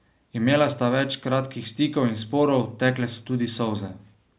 Imela sta več kratkih stikov in sporov, tekle so tudi solze.